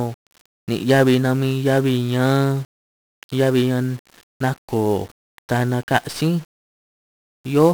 nin' hiabi nan bin hiabi ñaan hiabi ñan nako ta naka' sí hioó